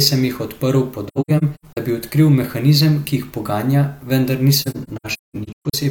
sem jih odprl po dolgem, da bi odkril mehanizem, ki jih poganja, vendar nisem našel nič